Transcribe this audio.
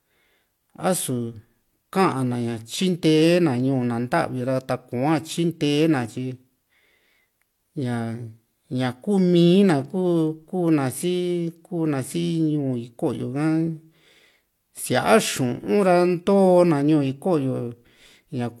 a´su ña kaana tyinte na ñuu na ntavi ra ta koá tyinte na tyi ña ña kuumi na kuu ku kuna si kuna si ñuu iko´yo ha siaa xu´un ra intona ñuu iko´yo ña